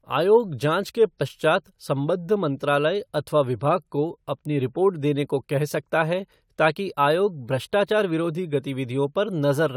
आयोग जांच के पश्चात संबद्ध मंत्रालय अथवा विभाग को अपनी रिपोर्ट देने को कह सकता है ताकि आयोग भ्रष्टचाचार विरोधी गतिविधियों पर नजर